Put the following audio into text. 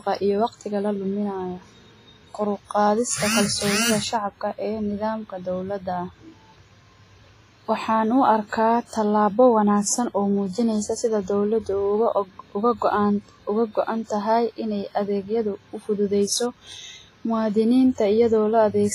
iyo waqtiga laluminaayo ,kor u qaadista kalsoonida shacabka ee nidaamka dowlada ,waxaan u arkaa tallaabo wanaagsan oo muujineysa sida dowlada uga, uga goantahay ineey adeegyadu u fududeyso muwadiniinta iyadoo la adeeg